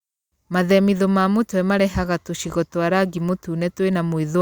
Mathemithũ ma mũtwe marehaga tũcigo twa rangi mũtune twĩna mwĩthũa